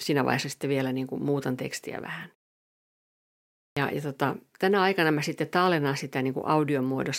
siinä vaiheessa sitten vielä niin kuin muutan tekstiä vähän. Ja, ja tota, tänä aikana mä sitten tallennan sitä niin kuin audion muodossa,